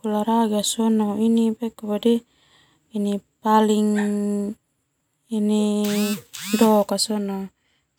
Olahraga sona paling doka sona